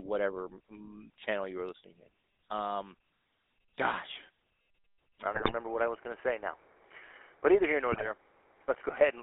whatever channel you were listening in. Um, gosh, I don't even remember what I was going to say now. But either here nor there, let's go ahead and